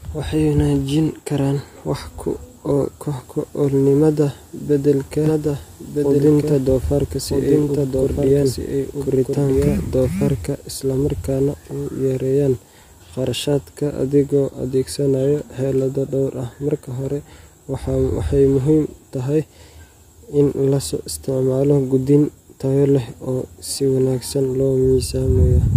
waxay wanaajin karaan wax ku oolnimada beddelka quudinta doofarka si ay u kordhiyaan koritaanka doofarka isla markaana u yareeyaan kharashaadka adigoo adeegsanaya xeelado dhowr ah. Marka hore, waxay muhiim tahay in la isticmaalo quudin tayo leh oo si wanaagsan loo miisaamay,